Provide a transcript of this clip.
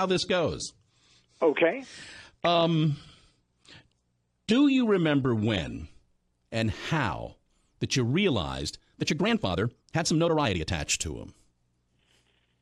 this goes. Okay. Um, do you remember when and how that you realized that your grandfather had some notoriety attached to him?